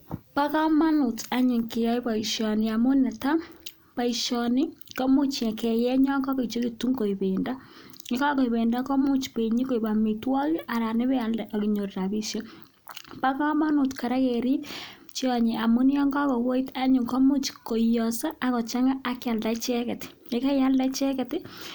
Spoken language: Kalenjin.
Bo komonut anyun keyai boisioni amun netai: boisioni komuch keyeny yon kagoyechegitun koik bendo, ye kagoik bendo komuch konyokoik amitwogik anan ibealde ak inyoru rabishek. Bo komonut kora kerib tyoni amun yon kagoet anyun komuch koioso ak kochang'a ak kyalda icheget. Ye karialda icheget